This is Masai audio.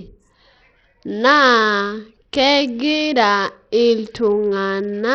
naa kegira iltunganak